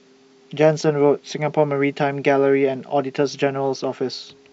Jansen Road Singapore Maritime Gallery and Auditors General's Office